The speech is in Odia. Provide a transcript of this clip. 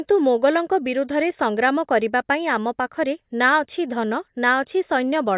କିନ୍ତୁ ମୋଗଲଙ୍କ ବିରୁଦ୍ଧରେ ସଂଗ୍ରାମ କରିବା ପାଇଁ, ଆମ ପାଖରେ ନା ଅଛି ଧନ, ନା ଅଛି ସୈନ୍ୟ ବଳ